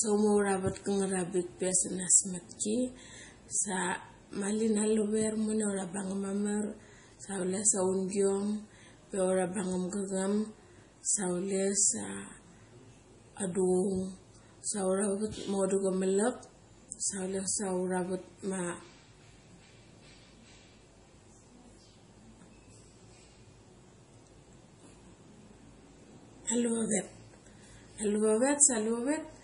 Sa umu ura vat kangat avang bik pe sunas matki, sa mali na ra ver moni ia ura bangam mamar, sa kule sa aundiom pe ura bangam ka cham sa chule sa aduvoung, sa ura rat dugua malak, sa kule sa ura vat ma alavavet. Sa alavavet